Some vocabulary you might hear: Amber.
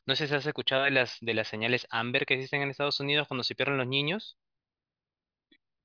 no sé si has escuchado de las, de las señales Amber que existen en Estados Unidos cuando se pierden los niños.